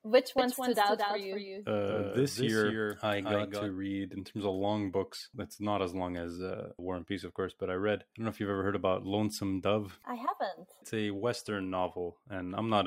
Which one stood out for you? Uh, this year, I got to read, in terms of long books, that's not as long as uh, War and Peace, of course, but I read, I don't know if you've ever heard about Lonesome Dove. I haven't. It's a Western novel, and I'm not